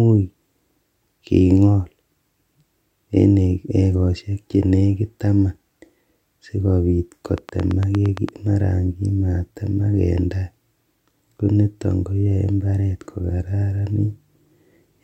king'ol en ekosiek chenekit taman sikobit kotemaka yen maran kimatemak en tai konito koyoe mbaret kokararanit